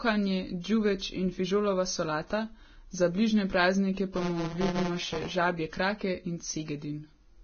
Pohanje, džuveč in fižolova solata, za bližnje praznike pa mu obljubimo še žabje krake in segedin.